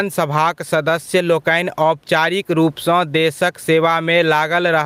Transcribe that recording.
विधानसभाक सदस्य लोकनि औपचारिक रूपसँ देशक सेवामे लागल